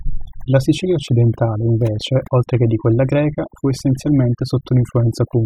La Sicilia occidentale invece, oltre che di quella greca, fu essenzialmente sotto l'influenza